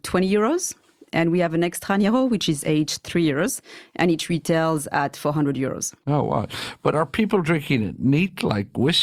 euros. And we have an extra Añejo, which is aged three years, and it retails at 400 euros. Oh, wow. But are people drinking it neat like